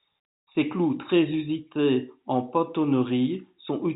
Ces clous, très usités en pontonnerie, sont